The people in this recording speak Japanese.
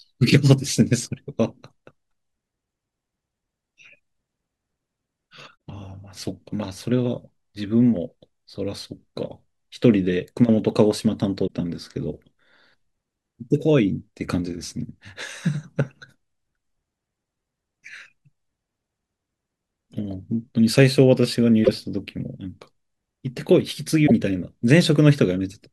副業ですね、それは。ああ、まあ、そっか。まあ、それは自分も、そらそっか。一人で熊本、鹿児島担当たんですけど、行ってこいって感じですね。もう本当に最初私が入した時も、なんか、行ってこい、引き継ぎみたいな。前職の人が辞めてて、